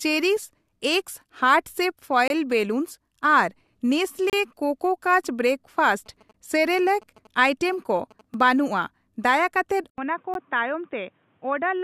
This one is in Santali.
ᱪᱮᱨᱤᱠᱥ ᱮᱠᱥ ᱦᱟᱨᱴ ᱥᱮᱯ ᱯᱷᱚᱭᱮᱞ ᱵᱮᱞᱩᱱᱥ ᱟᱨ Nestle Koko Krunch breakfast cereal item ᱠᱚ ᱵᱟᱹᱱᱩᱜᱼᱟ ᱫᱟᱭᱟ ᱠᱟᱛᱮᱫ ᱚᱱᱟ ᱠᱚ ᱛᱟᱭᱚᱢ ᱛᱮ ᱚᱰᱟᱨ